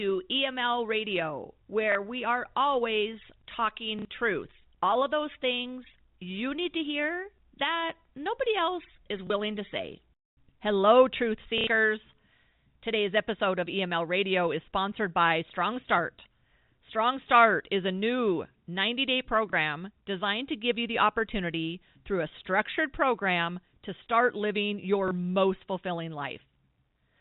to EML Radio, where we are always talking truth. All of those things you need to hear that nobody else is willing to say. Hello, truth seekers. Today's episode of EML Radio is sponsored by Strong Start. Strong Start is a new 90 day program designed to give you the opportunity through a structured program to start living your most fulfilling life.